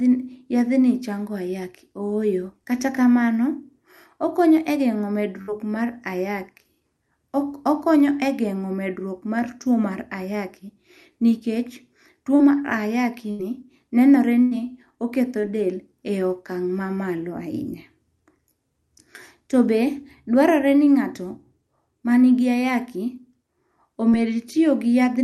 yadhni yadhni chango ayaki, ooyo, kata kamano okonyo e geng'o medruok mar ayaki, okonyo e geng'o medruok mar two mar ayaki nikech two mar ayaki ni nenore ni oketho del e okang' ma malo ahinya. To be dwarore ni ng'ato ma ni gi ayaki omed tiyo gi yadhni